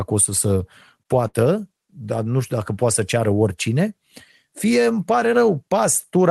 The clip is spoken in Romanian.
dacă o să se poată, dar nu știu dacă poate să ceară oricine, fie îmi pare rău, pas tura